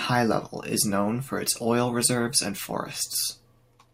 High Level is known for its oil reserves and forests.